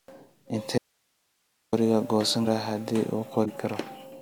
intee qoriga goosan karaa haddii uu qori karo